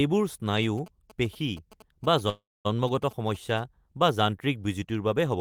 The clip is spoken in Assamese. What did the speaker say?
এইবোৰ স্নায়ু, পেশী, বা জন্মগত সমস্যা, বা যান্ত্ৰিক বিজুতিৰ বাবে হ’ব